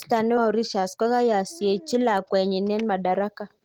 ne Mauritius koyasiechi lakwenyi en madaraka